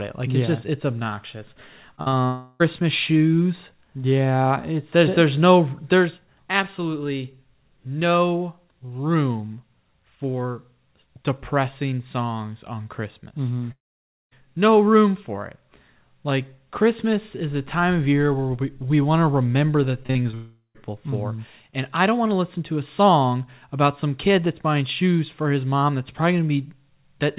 it. Like it's yeah. just it's obnoxious. Um, Christmas shoes. Yeah, it's there's th- there's no there's absolutely no room for depressing songs on Christmas. Mm-hmm. no room for it. Like Christmas is a time of year where we, we want to remember the things grateful for. Mm-hmm. And I don't want to listen to a song about some kid that's buying shoes for his mom that's probably going to be that